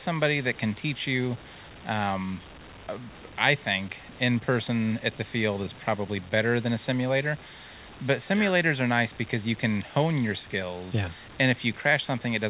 somebody that can teach you, um, uh, I think in person at the field is probably better than a simulator. But simulators yeah. are nice because you can hone your skills. Yeah. And if you crash something, it